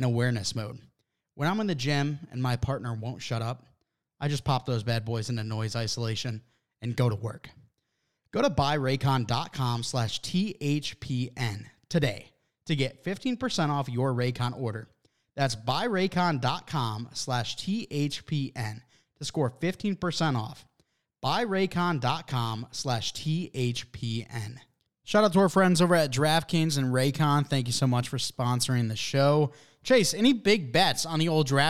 awareness mode. When I'm in the gym and my partner won't shut up, I just pop those bad boys into noise isolation and go to work. Go to buyraycon.com slash THPN today to get 15% off your Raycon order. That's buyraycon.com slash THPN to score 15% off. Buyraycon.com slash THPN. Shout out to our friends over at DraftKings and Raycon. Thank you so much for sponsoring the show. Chase, any big bets on the old